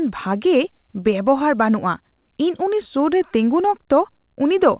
ᱵᱷᱟᱜᱮ ᱵᱮᱣᱦᱟᱨ ᱵᱟᱹᱱᱩᱜᱼᱟ ᱾ ᱤᱧ ᱩᱱᱤ ᱥᱳᱨ ᱨᱮ ᱛᱮᱸᱜᱚᱱ ᱚᱠᱛᱚ ᱩᱱᱤ ᱫᱚ